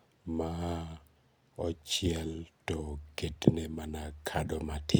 ma ochiel to oketne mana kado matin.